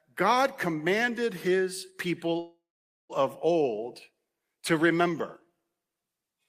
God commanded his people of old to remember,